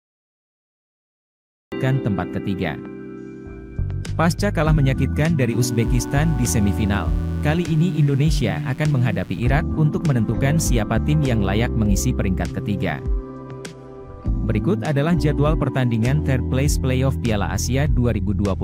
memperebutkan tempat ketiga. Pasca kalah menyakitkan dari Uzbekistan di semifinal, kali ini Indonesia akan menghadapi Irak untuk menentukan siapa tim yang layak mengisi peringkat ketiga. Berikut adalah jadwal pertandingan third place playoff Piala Asia